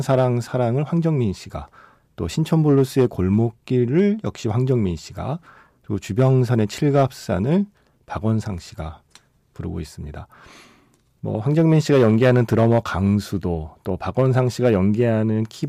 사랑 사랑을 황정민 씨가 또 신촌 블루스의 골목길을 역시 황정민 씨가 그리고 주병산의 칠갑산을 박원상 씨가 부르고 있습니다. 뭐 황정민 씨가 연기하는 드러머 강수도 또 박원상 씨가 연기하는